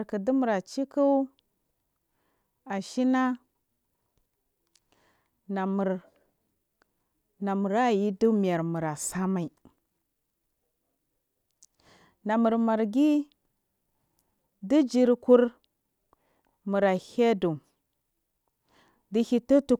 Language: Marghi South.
dumarchi a shiya namur, namurs yu dimmy rmul asamai namur margi di chijir kur mura hyacchihi tutku